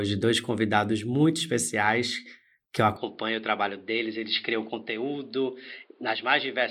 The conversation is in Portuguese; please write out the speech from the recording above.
hoje dois convidados muito especiais que eu acompanho o trabalho deles, eles criam conteúdo nas mais diversas